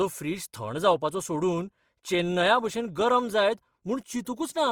fridge थंड जावपाचो सोडून चेन्नया भशेन गरम जायत म्हूण चिंतुकूच ना